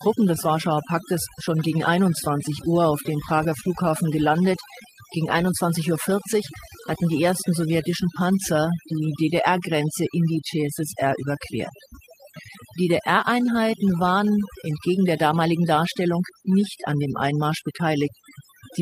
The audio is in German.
Truppen des Warschauer Paktes schon gegen 21 Uhr auf dem Prager Flughafen gelandet. Gegen 21.40 Uhr hatten die ersten sowjetischen Panzer die DDR-Grenze in die CSSR überquert. DDR-Einheiten waren, entgegen der damaligen Darstellung, nicht an dem Einmarsch beteiligt. Sie